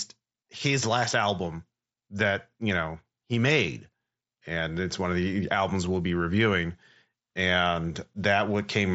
his last album that you know he made, and it's one of the albums we'll be reviewing, and that what came